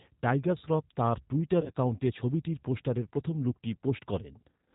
Tiger Shroff তাঁর Twitter অ্যাকাউণ্টে ছবিটির পোস্টারের প্রথম লুকটি পোস্ট করেন।